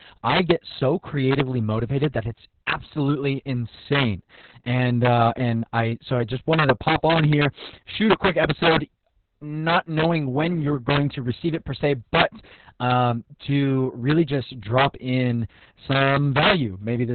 I get so creatively motivated that it's absolutely insane. And uh, and I so I just wanted to pop on here, shoot a quick episode, not knowing when you're going to receive it per se, but um, to really just drop in some value. Maybe there's